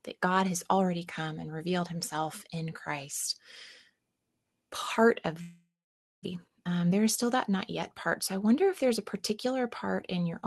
that God has already come and revealed himself in Christ. Part of Um, there is still that not yet part. So I wonder if there's a particular part in your